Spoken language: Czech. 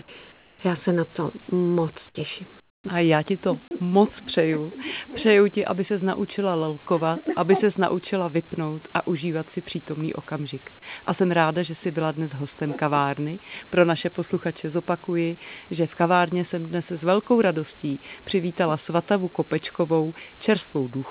já se na to moc těším. A já ti to moc přeju. Přeju ti, aby ses naučila lelkovat, aby ses naučila vypnout a užívat si přítomný okamžik. A jsem ráda, že jsi byla dnes hostem kavárny. Pro naše posluchače zopakuji, že v kavárně jsem dnes s velkou radostí přivítala Svatavu Kopečkovou, čerstvou